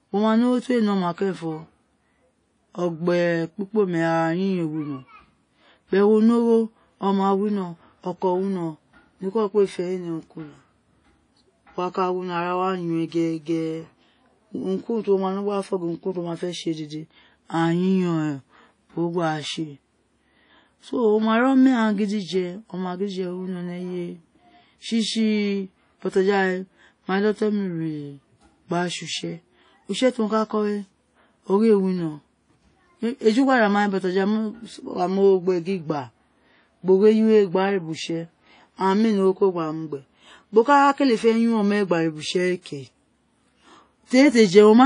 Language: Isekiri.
we ma né ogho ira tí we ní ọma kérènfo ogbe e kpikpome ara yiyon a winóròn wo ni ogho oma wino ọkọ o winọ niko wo kpe fé éè né urun ku urun wo wa ka wino ara ka ka yọn uwo we gérégeré urun ku urun tí wo ma nó fé urun ku urun tí wo ma nó fé dédé ara yiyon rén oẁùn wo gba tsi éè wo ma rí ọmẹran gidije o ma gidije winó ní eye we tsi tsi botoja we ma dí ọtọn mí re gba tse utse utse tí o ka kọ we ogho ée winó eju gbada ma we mo mí ogho gbe gba gin gba gbi ogho eyiwe gba re ubo utse mi éè ní o gho ko ogho gbe mu gbe ubo koko owun ara te fé yiyon oma we gba re ubo utse we ke fere éè ti éè je urun o ma